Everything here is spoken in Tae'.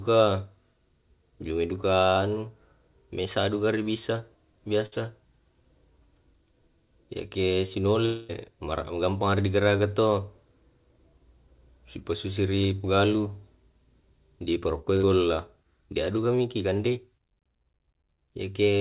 duka jumai duka anu mesa duka ri bisa biasa yake sinole ma ra gampang ri di garage to di pasusi ri pugalu di parokkoi golla deak duka miki kandei yake